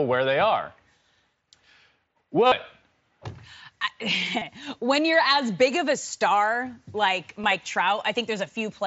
where they are. What? when you're as big of a star like Mike Trout, I think there's a few